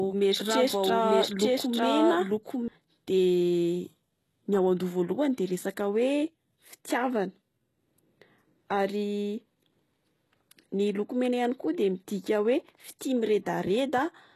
Raha vao mieritreritra loko mena de ny ao andoha voalohany dia resaka hoe fitiavana. Ary ny loko mena ihany koa dia midika hoe fitia miredareda.